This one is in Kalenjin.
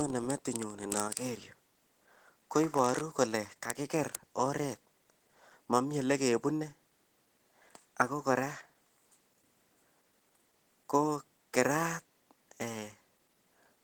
metinyun nogeer, koiboru kole kagigeer oreet momii elekebune ago kora ko keraat eeh